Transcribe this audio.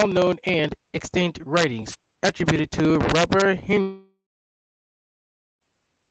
known and extant writings attributed to Robert Henryson